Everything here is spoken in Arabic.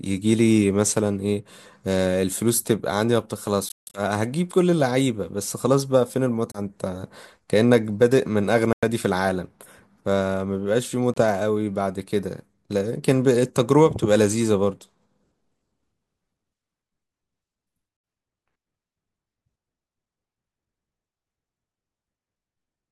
لي مثلا ايه آه، الفلوس تبقى عندي ما بتخلصش فهجيب كل اللعيبة بس خلاص بقى فين المتعة انت كأنك بادئ من أغنى نادي في العالم فما بيبقاش في متعة قوي بعد كده لكن ب- التجربة بتبقى لذيذة برضو